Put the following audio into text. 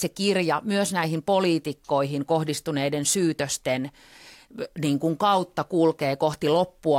kirja myös näihin poliitikkoihin kohdistuneiden syytösten niin kuin kautta kulkee kohti loppuaan,